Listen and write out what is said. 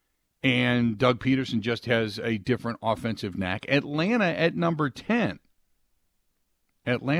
and Doug Pederson just has a different offensive knack. Atlanta at number 10. Atlanta